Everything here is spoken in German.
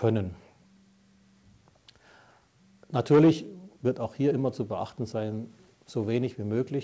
können. Natürlich wird auch hier immer zu beachten sein, so wenig wie möglich